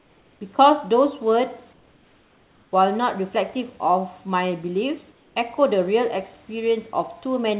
because those words while not reflective of my beliefs echo the real experience of too many